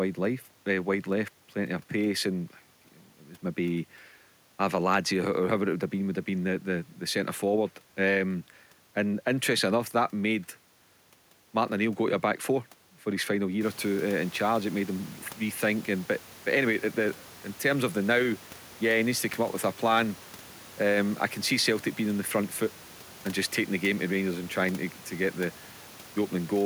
wide left, uh, wide left, plenty of pace, and it was maybe Arveladze or whoever it would have been would have been the the, the centre forward. Um, and interesting enough, that made Martin O'Neill go to a back four for his final year or two uh, in charge. It made him rethink. And but but anyway, the, in terms of the now, yeah, he needs to come up with a plan. Um, I can see Celtic being in the front foot and just taking the game to Rangers and trying to, to get the, the opening goal.